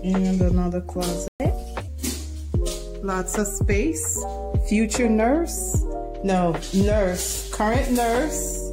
And another closet. Lots of space. Future nurse. No, nurse. Current nurse.